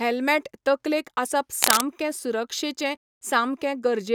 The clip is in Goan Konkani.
हॅलमॅट तकलेक आसप सामकें सुरक्षेचें, सामकें गरजेचें.